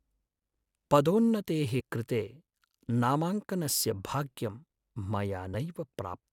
पदोन्नतेः कृते नामाङ्कनस्य भाग्यं मया नैव प्राप्तम्।